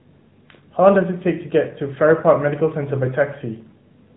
how long does it take to get to Farrer Park Medical Centre by taxi